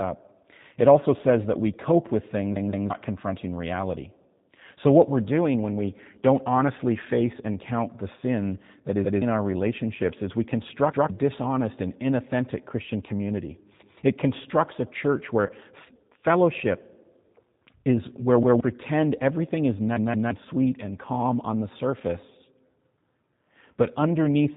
up, it also says that we cope with things by not confronting reality. So, what we're doing when we don't honestly face and count the sin that is in our relationships is we construct a dishonest and inauthentic Christian community. It constructs a church where Fellowship is where we pretend everything is nice and sweet and calm on the surface. But underneath